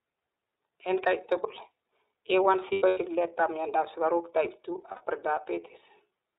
en katugul: A1C kochikilet ab miandap sigaruk type 2 prediabetes